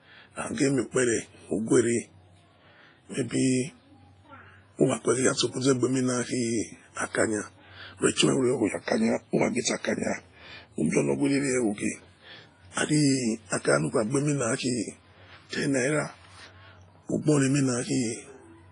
agemi ukpere uguere ukhege urakue kisebuzegbemina akanya jusi your kuyakanya urage sakanya umiono were wogie ari akanya nukhage ten naira ugori